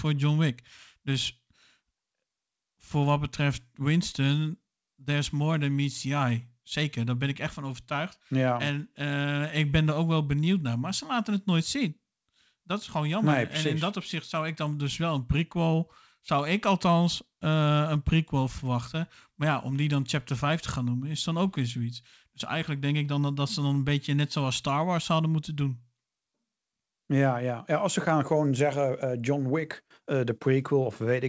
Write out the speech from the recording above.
voor John Wick. Dus voor wat betreft Winston, there's more than meets the eye. Zeker, daar ben ik echt van overtuigd. Ja. En eh, ik ben er ook wel benieuwd naar. Maar ze laten het nooit zien. Dat is gewoon jammer. Nee, en in dat opzicht zou ik dan dus wel een prequel... zou ik althans eh, een prequel verwachten. Maar ja, om die dan chapter 5 te gaan noemen... is dan ook weer zoiets. Dus eigenlijk denk ik dan dat, dat ze dan een beetje... net zoals Star Wars zouden moeten doen. Ja, ja. ja als ze gaan gewoon zeggen eh, John Wick, de prequel of weet ik